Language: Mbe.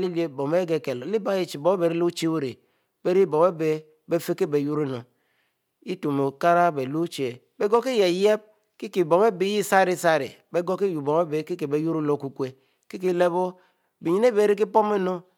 arilelul lehbie yehchie bn aribierileh wuchie uri bie rie bon arbie fieh kie bie yuro itume okara bielue chie bn aribie yehieh saresan u bie yuooro lo-kukuo kilehbou, bynrue abie ponnu,